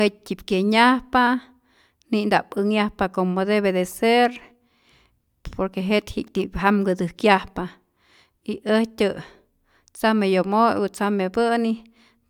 jet'tyi'p kyenyajpa, ni'nta'p änhyajpa como debe de ser, por que jet'pi'kti'p jamkätäjkyajpa, y äjtyä tzame yomo' u tzame pä'ni